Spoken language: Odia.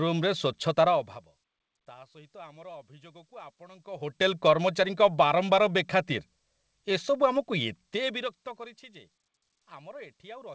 ରୁମରେ ସ୍ୱଚ୍ଛତାର ଅଭାବ, ତା' ସହିତ ଆମର ଅଭିଯୋଗକୁ ଆପଣଙ୍କ ହୋଟେଲ କର୍ମଚାରୀଙ୍କ ବାରମ୍ବାର ବେଖାତିର, ଏସବୁ ଆମକୁ ଏତେ ବିରକ୍ତ କରିଛି ଯେ ଆମର ଏଠି ଆଉ